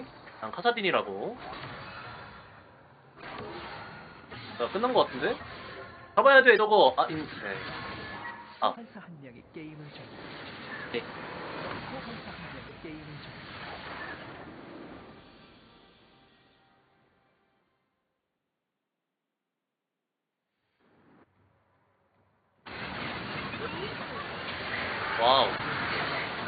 그냥 카사딘이라고 자 끝난 것 같은데? 잡아야 돼 저거 아 인쇄 아 네.